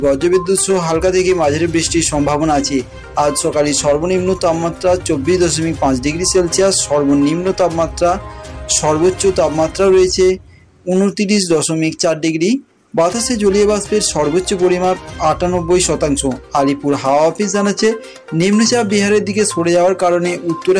বজ্রবিদ্যুৎ সহ হালকা থেকে মাঝারি বৃষ্টির সম্ভাবনা আছে আজ সকালে সর্বনিম্ন তাপমাত্রা চব্বিশ দশমিক পাঁচ ডিগ্রি সেলসিয়াস সর্বনিম্ন তাপমাত্রা সর্বোচ্চ তাপমাত্রা রয়েছে উনত্রিশ দশমিক চার ডিগ্রি বাতাসে জলীয় বাষ্পের সর্বোচ্চ পরিমাপ আটানব্বই শতাংশ আলিপুর হাওয়া অফিস জানাচ্ছে নিম্নচাপ বিহারের দিকে সরে যাওয়ার কারণে উত্তরে